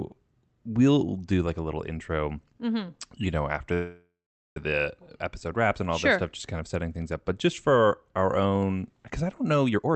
we'll do like a little intro, mm-hmm. you know, after the episode wraps and all sure. that stuff, just kind of setting things up. But just for our own, because I don't know your origin